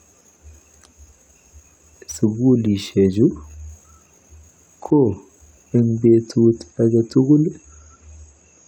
Sukulisheju ko